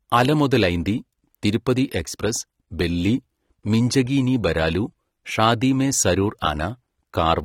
അല മൊദലൈന്ദി, തിരുപ്പതി എക്സ്പ്രസ്, ബെല്ലി, മിഞ്ചഗി നീ ബരാലു, ഷാദി മേ സരൂർ ആന, കാർവാൻ,